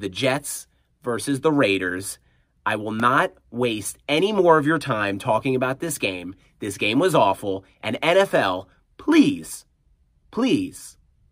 the Jets versus the Raiders. I will not waste any more of your time talking about this game. This game was awful. And NFL, please, please,